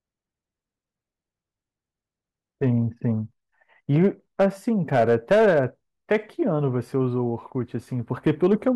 Sim, sim. E assim, cara, até, até que ano você usou o Orkut assim? Porque pelo que eu